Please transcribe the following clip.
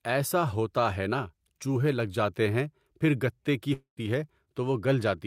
ایسا ہوتا ہے نا چوہے لگ جاتے ہیں پھر گتّے کی ہوتی ہے تو وہ گل جاتی